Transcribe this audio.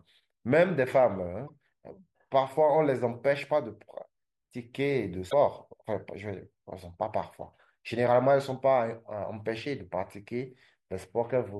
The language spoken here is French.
Même des femmes, hein. parfois, on les empêche pas de pratiquer de sport. Enfin, je, enfin, pas parfois. Généralement, elles ne sont pas euh, empêchées de pratiquer le sport qu'elles